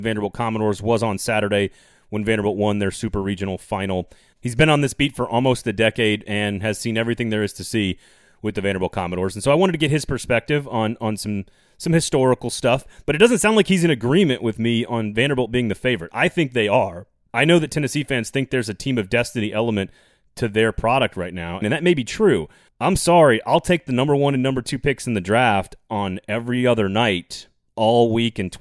Vanderbilt Commodores was on Saturday when Vanderbilt won their super regional final. He's been on this beat for almost a decade and has seen everything there is to see with the Vanderbilt Commodores. And so I wanted to get his perspective on on some some historical stuff, but it doesn't sound like he's in agreement with me on Vanderbilt being the favorite. I think they are. I know that Tennessee fans think there's a team of destiny element to their product right now. And that may be true. I'm sorry, I'll take the number one and number two picks in the draft on every other night, all week and